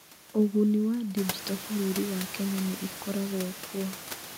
Ũguni wa Digito Bũrũri wa Kenya nĩ ĩkoragwo kuo